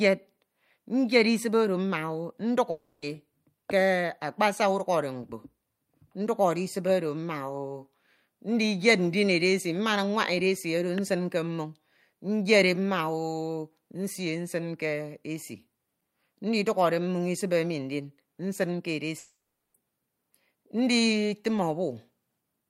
nyed isip oro mma o ndukhore e ke akpasa udukhọre mkpo, ndukhọre isip mma o ndiyed ndin edesi. mmana nwañta edesi edesi oro nsin ke mmoñ nyed mma o nsie e nsin ke esi. Ndidukhore mmoñ isip emi ndin nsin ke edesi Nditan obu